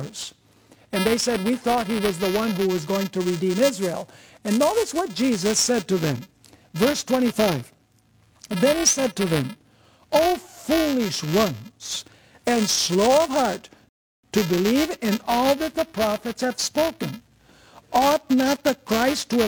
And they said, We thought he was the one who was going to redeem Israel. And notice what Jesus said to them. Verse 25 Then he said to them, O foolish ones, and slow of heart to believe in all that the prophets have spoken. Ought not the Christ to